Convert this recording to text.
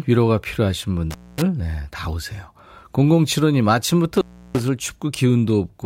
위로가 필요하신 분들 네, 다 오세요. 0075님, 아침부터 으슬으슬 춥고 기운도